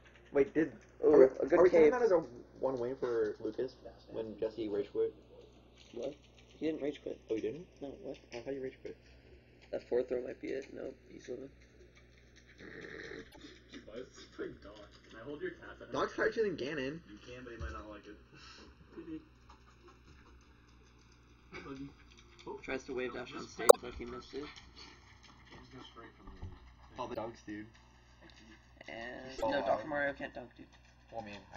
Wait, did Ooh, are, a good are we counting that as a one win for Lucas when Jesse rage quit? What? He didn't rage quit. Oh, he didn't? No. What? how do you rage quit? That fourth throw might be it. No, he's living was playing Doc. Can I hold your tap? Doc's Dog's higher than Ganon. You can, but he might not like it. Oh, Tries to wave dash on stage, looks like he missed it. Call the All the dude. And no, Dr. Mario can't dunk, dude. Well, I mean, I